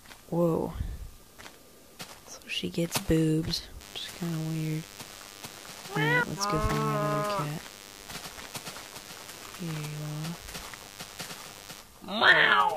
Whoa. So she gets boobs. Which is kind of weird. Alright, let's go find that other cat. Here you are. Meow.